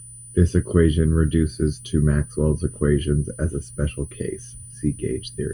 This equation reduces to Maxwell's equations as a special case; see gauge theory.